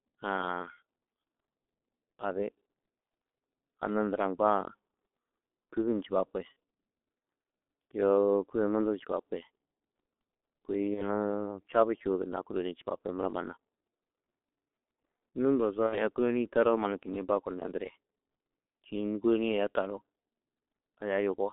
aã abi anna ndura ŋgoa-ã Tû du ni čubapi yoo kôe mundu du čubapi kôi yunu čabu čûwo gunna kûloli-ĩ čubapi mura mannu. Nû mbozoo aya kûloli-ĩ taroo mannu kînniĩ baburu nendiri čîidi nû kûloli-ĩ aya tarú, aya yugó